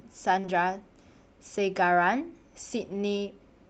Sandrasegaran Sidney